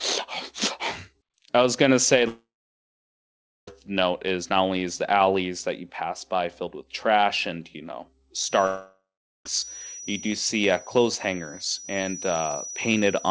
I was gonna say worth note is not only is the alleys that you pass by filled with trash and you know starving you do see uh, clothes hangers and uh, painted on some